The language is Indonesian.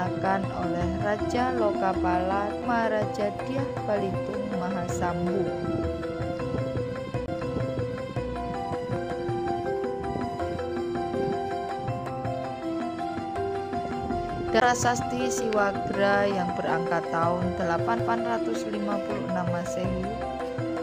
oleh Raja Lokapala Maharaja Diah Balitung Mahasambu. Dalam prasasti Siwagra yang berangkat tahun 856 Masehi,